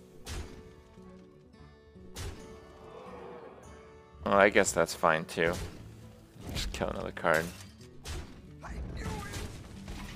Well, I guess that's fine too. Just kill another card.